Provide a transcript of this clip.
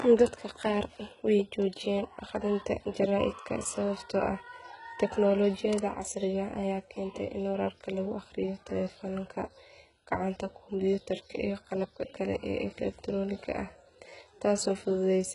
Dadka qaar way joojiyeen akhrinta jaraa’idka sababtoo ah teknolojiyadda casriga ah ayaa keentay in wararka lagu akhriyo taleefanka gacanta kombiyuutarka iyo qalabka kale ee elektarooniga ah taasoo fududeysay